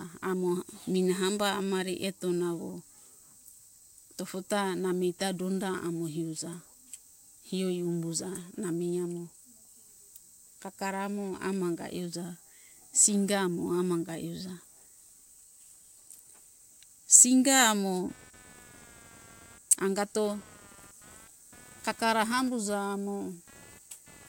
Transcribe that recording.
amo mina hamba amare eto nawo tofota na mei ta donda amo hiuja hioi humbuza na mei amo kakara amo amanga euja singa amo amanga euja singa amo angato kakara hambuza amo